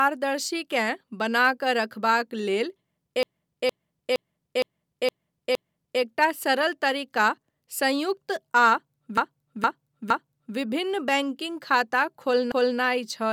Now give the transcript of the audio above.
पारदर्शिताकेँ बना कऽ रखबाक लेल एकटा सरल तरीका संयुक्त आ विभिन्न बैंकिंग खाता खोलनाइ छै।